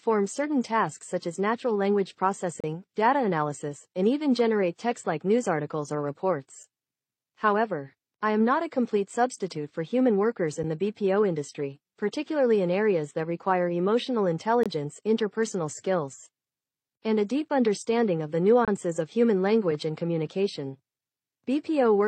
perform certain tasks such as natural language processing, data analysis, and even generate text like news articles or reports. However, I am not a complete substitute for human workers in the BPO industry, particularly in areas that require emotional intelligence, interpersonal skills, and a deep understanding of the nuances of human language and communication. BPO